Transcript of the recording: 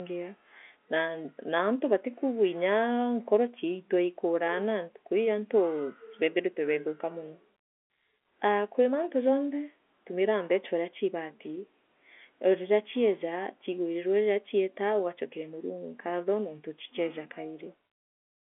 na na antu batikugua inyaa nkoro aiiutua ikuraana ntuku ii antu beethiritwe beethuka mono aa kwi mantu jonthe tumira mbecha uria chibati.